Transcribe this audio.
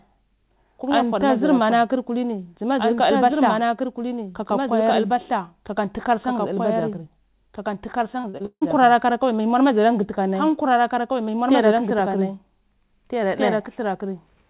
kumza fwodu ma dza da puai anta zr mana kr kulini dama zlka dlnta tha aka kwai ari k aka nlka som zdlba dzakri hankurar akari kawai miyi mwar ma dankti ka nai tiyada kthr akri ti yada dae